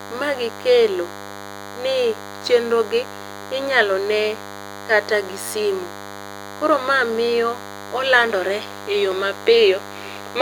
ma gi kelo ni chnero gi inyalo nee kata gi simo. Koro ma miyo olandore e yo ma piyo ma